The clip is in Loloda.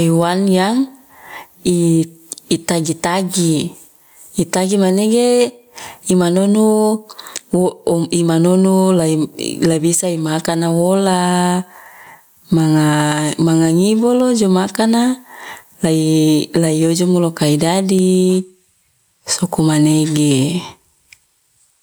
haiwan yang i tagi tagi i tagi manege i manonu wo om i manonu la lai bisa i ma akana wola manga ngi bolo jo ma akana la i lai ojomo loka i dadi soko manege.